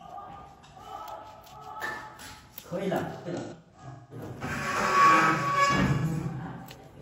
可以了，可以了，可以了。